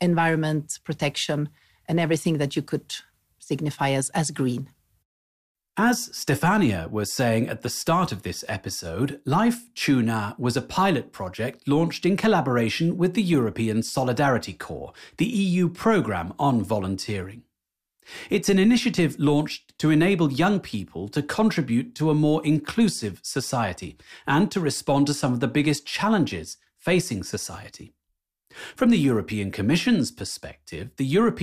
environment protection, and everything that you could signify as, as green. As Stefania was saying at the start of this episode, Life Choo-Na was a pilot project launched in collaboration with the European Solidarity Corps, the EU programme on volunteering. It's an initiative launched to enable young people to contribute to a more inclusive society and to respond to some of the biggest challenges facing society. From the European Commission's perspective, the European